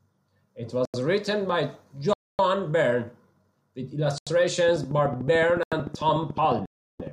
It was written by John Byrne, with illustrations by Byrne and Tom Palmer.